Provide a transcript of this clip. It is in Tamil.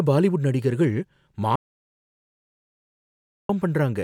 பாலிவுட் நடிகர்கள் பர்ஃபார்ம் பண்ணுறாங்க